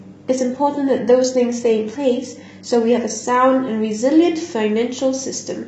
it's important that those thing stay in place so we have a sound and resilient financial system